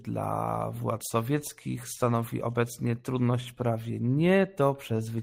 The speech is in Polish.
dla władz sowieckich stanowi obecnie trudność prawie nie do